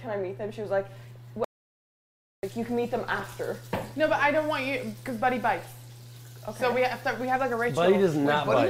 I meet them? She was like, without like, you can meet them after. No, but I don't want you, because Buddy bites. Okay. So we have to, we have like a ritual. Buddy does not Buddy